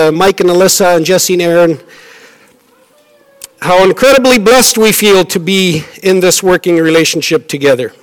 Mike and Alyssa and Jesse and Aaron, how incredibly blessed we feel to be in this working relationship together.